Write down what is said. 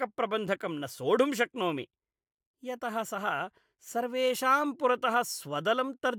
ग्राहकप्रबन्धकं न सोढुं शक्नोमि, यतः सः सर्वेषां पुरतः स्वदलं